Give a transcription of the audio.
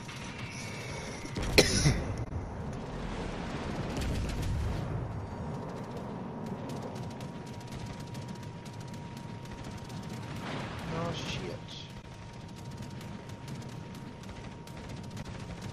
oh shit.